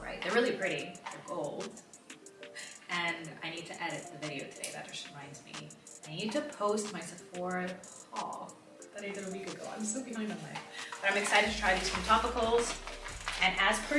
right. They're really pretty, they're gold. And I need to edit the video today, that just reminds me. I need to post my Sephora haul that I did a week ago. I'm so behind on life, But I'm excited to try these from Topicals. And as per